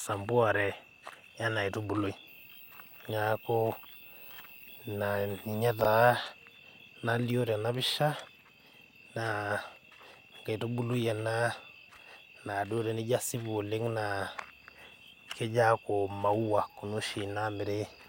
enkisambuare ena aitubului niaku ina ninye taa nalio tena pisha naa enkaitubului ena naaduo tenijo asipu oleng naa kejo aaku imaua kuna oshi naamiri